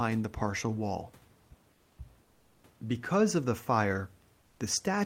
behind the partial wall. Because of the fire, the